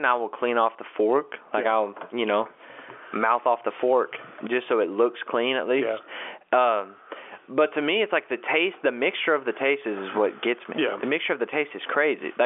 I will clean off the fork. Like yeah. I'll, you know, mouth off the fork just so it looks clean at least. Yeah. Um, but to me, it's like the taste, the mixture of the tastes is what gets me. Yeah. The mixture of the taste is crazy.